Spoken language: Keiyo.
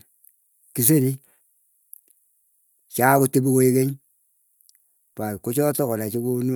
kiseri chekakotepi koekeny paas kochotok kora chekonu